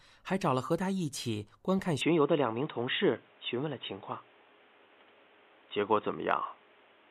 还找了和他一起观看巡游的两名同事询问了情况。结果怎么样？”